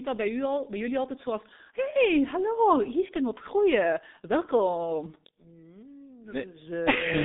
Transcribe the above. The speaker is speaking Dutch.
dat bij, u al, bij jullie altijd zoals: als, hey, hallo, hier kunnen we op groeien, welkom. Mm, nee. Dat is, eh,